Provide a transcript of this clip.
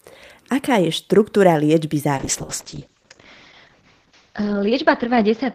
Aká je štruktúra liečby závislosti? E, liečba trvá 10